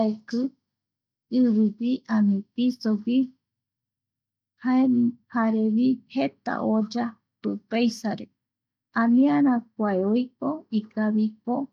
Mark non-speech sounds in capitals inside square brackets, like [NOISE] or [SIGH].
yaeki ivigui ani pisogui [HESITATION] jare jeta oya tupeisare aniara, kua oikovi ikaviko